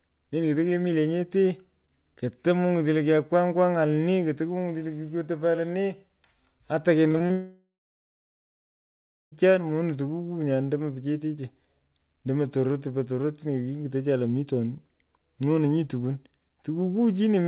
mendo keto kemii lenyete. kotl mungutonyee lo kya kwanykwanyan lonee. koto mongitenye lo kyotopan lenee. ata kenomunyi tukuchan mono tukuku nyan ndomo pichetechi. ndomo tororot tupo tororot chini kinyutocha lo mitoni. miono nyi tukwan? Tukukuu chini